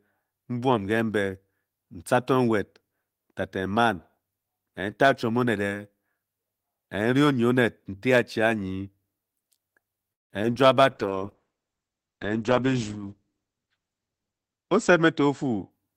mbuom ke be, ntche, nwet tete mman, me n-ta chuom onen-e, eri onyi onet nti achi anyi e-juab batoŕ e-juab eju. O|sed me to ofu